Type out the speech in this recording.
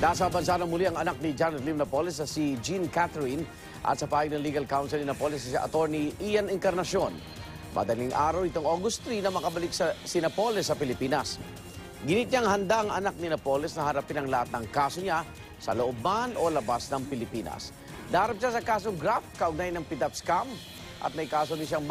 Nasa bansa na muli ang anak ni Janet Lim Napoles sa si Jean Catherine at sa pahayag ng legal counsel ni Napolis si attorney Ian Encarnacion. Madaling araw itong August 3 na makabalik sa, si Napoles sa Pilipinas. Ginit niyang handa ang anak ni Napolis na harapin ang lahat ng kaso niya sa loob man o labas ng Pilipinas. Darap siya sa kasong graft kaugnay ng PIDAP scam at may kaso ni siyang